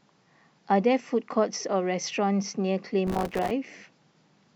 are there food courts or restaurants near Claymore Drive